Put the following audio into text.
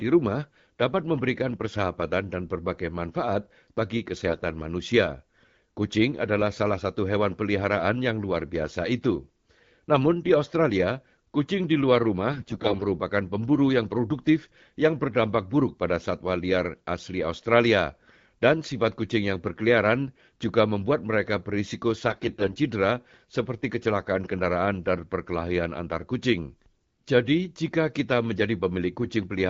di rumah dapat memberikan persahabatan dan berbagai manfaat bagi kesehatan manusia. Kucing adalah salah satu hewan peliharaan yang luar biasa itu. Namun di Australia, Kucing di luar rumah juga merupakan pemburu yang produktif yang berdampak buruk pada satwa liar asli Australia, dan sifat kucing yang berkeliaran juga membuat mereka berisiko sakit dan cedera seperti kecelakaan kendaraan dan perkelahian antar kucing. Jadi, jika kita menjadi pemilik kucing